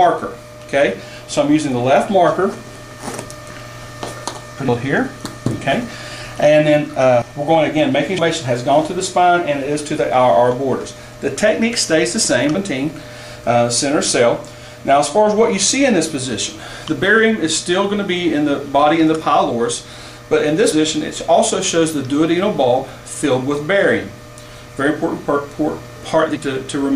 marker. Okay, so I'm using the left marker, putting field here. Okay, and then uh, we're going again, making collimation has gone to the spine and it is to the IR borders. The technique stays the same, 117 uh, center cell. Now as far as what you see in this position, the barium is still going to be in the body in the pylorus, but in this position it also shows the duodenal bulb filled with barium. Very important part, part, part that to, to,